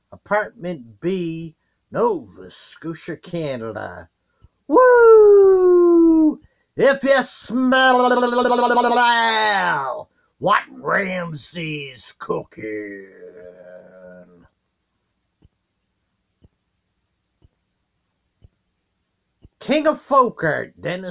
Apartment B, Nova Scotia, Canada. Woo! If you smell what Ramsay's cooking? King of folk art, Dennis